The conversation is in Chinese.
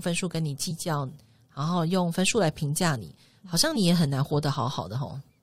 分数跟你计较，然后用分数来评价你，好像你也很难活得好好的，吼。